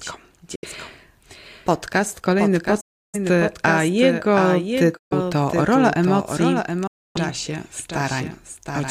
dziecko. Podcast, kolejny podcast, a jego tytuł to Rola emocji czasie starań o